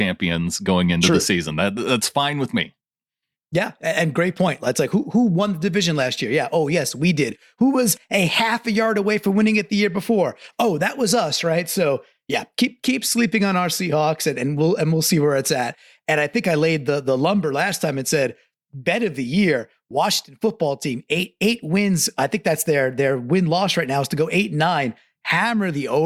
champions going into the season. That, that's fine with me. Yeah, and great point. That's like who who won the division last year? Yeah. Oh, yes, we did. Who was a half a yard away from winning it the year before? Oh, that was us, right? So yeah, keep keep sleeping on our Seahawks, and, and we'll and we'll see where it's at. And I think I laid the the lumber last time and said bet of the year Washington football team, eight eight wins. I think that's their their win loss right now is to go eight nine. Hammer the